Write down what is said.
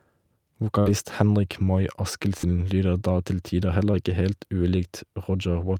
Vokalist Henrik Moy Askildsen lyder da til tider heller ikke helt ulikt Roger